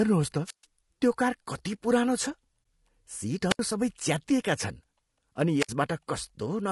हेर्नुहोस् त, त्यो कार कति पुरानो छ। सिटहरू सबै च्यातिएका छन् अनि यसबाट कस्तो